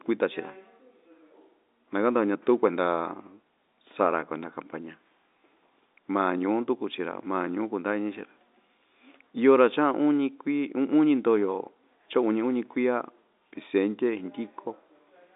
sakuita chii‑ra nakanda ñatuu cuenda saꞌa‑ra kuenda campaña maa ñuu nduku chii‑ra maa ñuu kunda iñi chii‑ra yoo‑ra chaꞌa uñi kui uñi ndoyo cha uñi uñi kuiya pisentye xinyiko